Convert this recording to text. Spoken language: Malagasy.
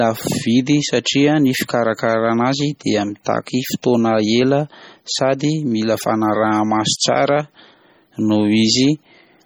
lafo vidy satria ny fikarakarana azy dia mitaky fotoana ela sady mila fanaraha maso tsara noho izy